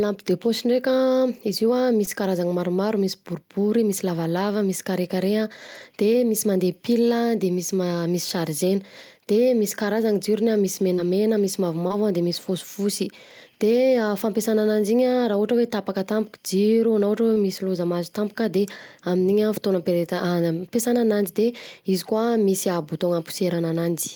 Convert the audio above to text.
Lampe de poche ndreka an, Izy io misy an, misy karaznay maromaro, misy boribory, misy lavalava misy karekare an, de misy mandeha pile, de misy ma- chargena, de misy karazany jirony an, misy menamena misy mavomavo misy fosifosy, de fampiasana ananjy iny an ,raha ohatra hoe tapaka tampoka jiro, na ohatra hoe misy loza mahazo tampoka de amin'iny an fotoana ampiretan- ampiasana ananjy, de izy koa misy bouton hamposerana ananjy.